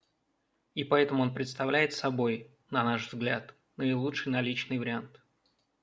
И поэтому он представляет собой, на наш взгляд, наилучший наличный вариант.